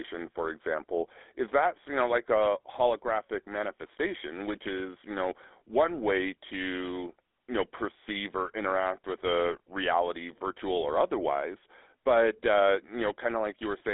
for example, is that's, you know, like a holographic manifestation, which is, you know, one way to, you know, perceive or interact with a reality, virtual or otherwise. But uh, you know, kind of like you were saying